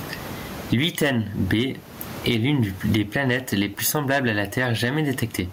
Luyten b est l'une des planètes les plus semblables à la Terre jamais détectée.